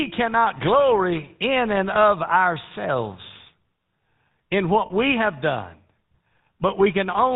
cannot glory in and of ourselves, in what we have done but we can only